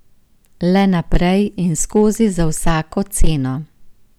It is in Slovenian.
Le naprej in skozi za vsako ceno.